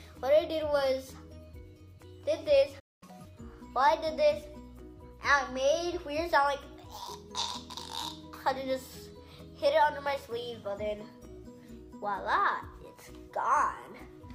What I did was, did this, while I did this, I made weird sound like, how to just hit it under my sleeve, but then, voila, it's gone.